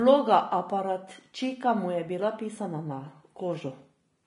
Vloga aparatčika mu je bila pisana na kožo.